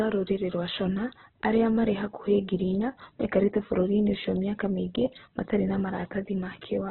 a rũrĩrĩ rwa Shona, arĩa marĩ hakuhĩ 4,000, maikarĩte bũrũri-inĩ ũcio mĩaka mĩingĩ matarĩ na maratathi ma kĩwatho.